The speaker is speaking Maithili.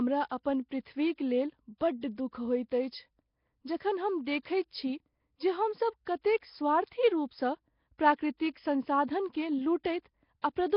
हमरा अपन पृथ्वीक लेल बड्ड दुख होइत अछि जखन हम देखैत छी जे हमसभ कतेक स्वार्थी रूपसँ प्राकृतिक संसाधनकेँ लूटैत आ